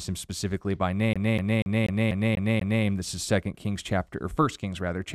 him specifically by name. This is Second Kings chapter, or First Kings rather,